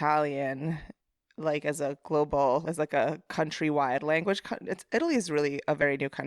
Italian, like as a global, as like a countrywide language, it's, Italy is really a very new